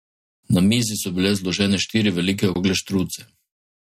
Na mizi so bile zložene štiri velike okrogle štruce.